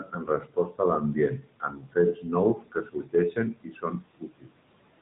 en resposta a l'ambient, amb trets nous que sorgeixen i són útils.